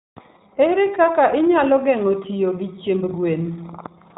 Ere kaka inyalo gengo tiyo gi chiemb gwen?